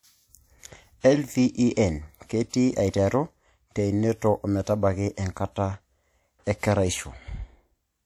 LVEN ketii aiteru teinoto ometabaki enkata e keraisho.